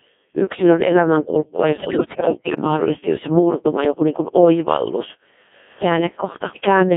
yksilön elämänkulkua, josta just löytyy mahdollisesti just se murtuma, joku niin kuin oivallus. Käännekohta.